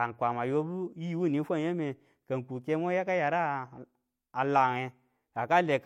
ka kwama yobu yiwu ni fwa yame, ka ng ku kemo yaka yara lange, ka kala